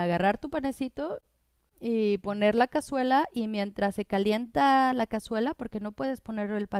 agarrar tu panecito y poner la cazuela y mientras se calienta la cazuela, porque no puedes poner el pan